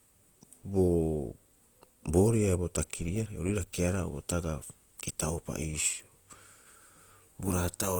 boorii haia bo takiriarei, oru roira keara'oa ta aga kitaupa iisio, bo raata'oo